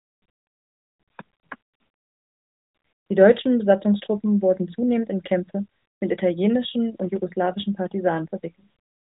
Die deutschen Besatzungstruppen wurden zunehmend in Kämpfe mit italienischen und jugoslawischen Partisanen verwickelt.